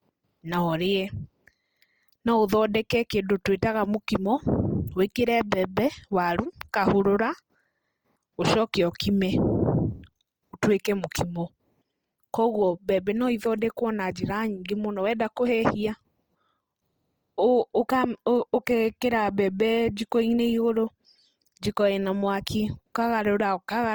no ũrĩe. No ũthondeke kĩndũ twĩtaga mũkimo, wĩkĩre mbembe, waru, kahũrũra ũcoke ũkime ũtuĩke mũkimo. Koguo mbembe no ithondekwo na njĩra nyingĩ, wenda kũhĩhia, ũgekĩra mbembe njiko-inĩ igũrũ, njiko ĩna mwaki, ũkagarũra, ũkagarũra